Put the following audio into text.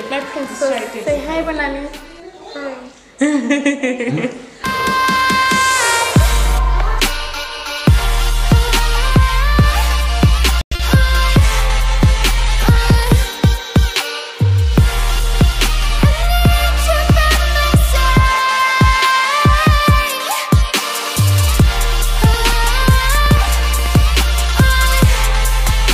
So say hi, Banana. Hi.